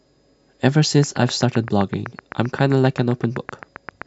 ever since I've started blogging I'm kinda like an open book